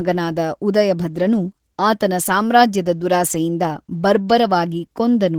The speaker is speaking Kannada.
ಮಗನಾದ ಉದಯಭದ್ರನು ಆತನ ಸಾಮ್ರಾಜ್ಯದ ದುರಾಸೆಯಿಂದ ಬರ್ಬರವಾಗಿ ಕೊಂದನು.